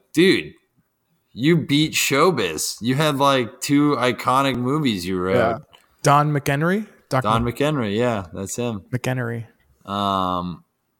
dude, you beat Showbiz. You had like two iconic movies you wrote. Yeah. Don McHenry. Don McEnery, McHenry. Yeah, that's him. McHenry. Um,